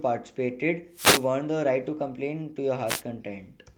participated you've earned the right to complain to your heart's content